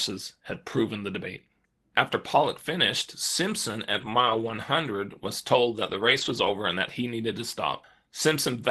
horses had proven the debate. After Pollock finished, Simpson at mile 100 was told that the race was over and that he needed to stop. Simpson